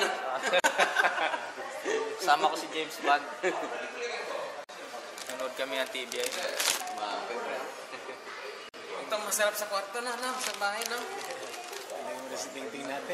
Sama ko si James Bag. Nanood kami ng TV ay. Wow. Ito masarap sa kwarto na, no? sa bahay, no? Hindi mo na si Tingting natin,